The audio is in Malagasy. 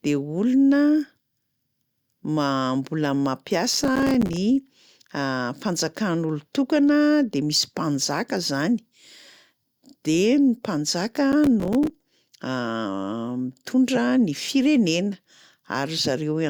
de olona ma- mbola mampiasa ny fanjakan'olon-tokana de misy mpanjaka zany. De ny mpanjaka no mitondra ny firenena. Ary ry zareo